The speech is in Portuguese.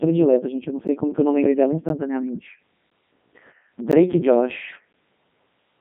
predileta, gente. Eu não sei como que eu não lembrei dela instantaneamente. Drake Josh.